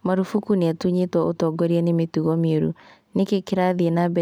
Marufuku nĩatunyĩtwo ûtongori nĩ mĩtugo mĩũru: nĩkĩ kĩrathie na mbere